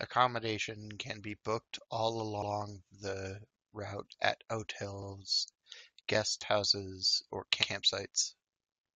Accommodation can be booked all along the route at hotels, guest houses or campsites.